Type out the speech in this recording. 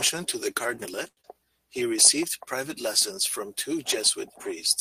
to the cardinalate, he received private lessons from two Jesuit priests.